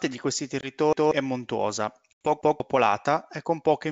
di questi territori è montuosa, poco popolata, e con poche